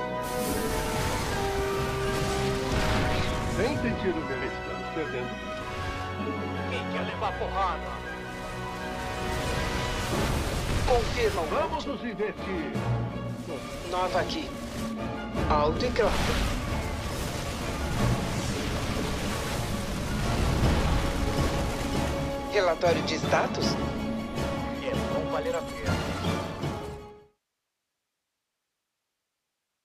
Sem sentido dele, estamos perdendo. Quem quer levar porrada? Confirmam. Vamos nos divertir. Nova aqui. Alto e claro. Relatório de status? É não valer a pena.